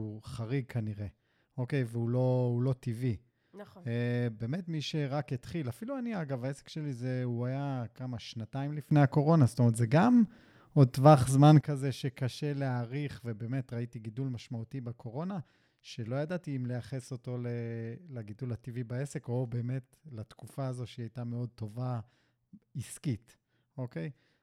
חריג כנראה, אוקיי? והוא לא, לא טבעי. נכון. Uh, באמת, מי שרק התחיל, אפילו אני, אגב, העסק שלי זה, הוא היה כמה, שנתיים לפני הקורונה, זאת אומרת, זה גם עוד טווח זמן כזה שקשה להעריך, ובאמת ראיתי גידול משמעותי בקורונה, שלא ידעתי אם לייחס אותו לגידול הטבעי בעסק, או באמת לתקופה הזו שהיא הייתה מאוד טובה עסקית, אוקיי? Okay?